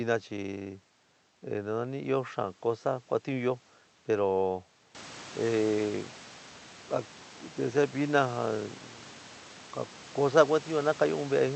vina chi nanani ɨó xaán cosa kuatiunyó pero ehh vina ja cosa kuantiunyó ja nakai'iyo in ve'é